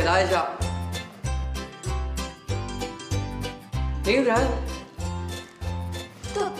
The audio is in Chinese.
答一下？林然，豆